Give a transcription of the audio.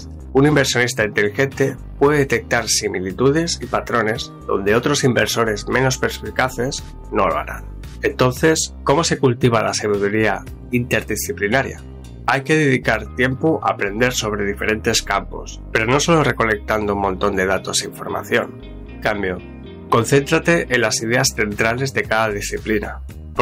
un inversionista inteligente puede detectar similitudes y patrones donde otros inversores menos perspicaces no lo harán. Entonces, ¿cómo se cultiva la sabiduría interdisciplinaria? Hay que dedicar tiempo a aprender sobre diferentes campos, pero no solo recolectando un montón de datos e información. Cambio, concéntrate en las ideas centrales de cada disciplina,